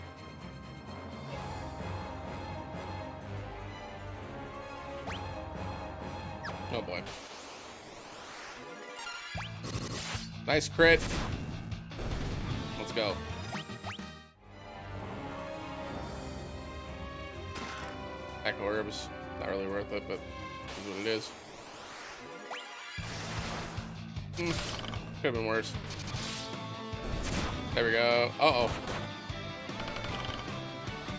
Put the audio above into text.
Nice crit. Let's go. Echo orbs. Not really worth it, but is what it is. Mm, could have been worse. There we go. Uh-oh.